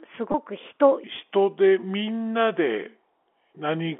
すごく人、人でみんなで何